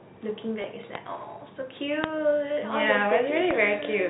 looking back is like !aww! so cute all the citizens